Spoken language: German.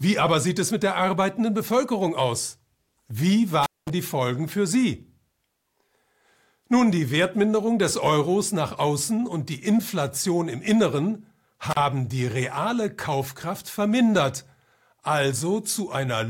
Wie aber sieht es mit der arbeitenden Bevölkerung aus? Wie waren die Folgen für sie? Nun, die Wertminderung des Euros nach außen und die Inflation im Inneren haben die reale Kaufkraft vermindert, also zu einer